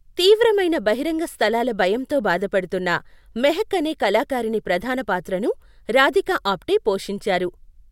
తీవ్రమైన బహిరంగ స్థలాల భయంతో బాధపడుతున్న మెహక్ అనే కళాకారిణి ప్రధాన పాత్రను రాధికా ఆప్టే పోషించారు.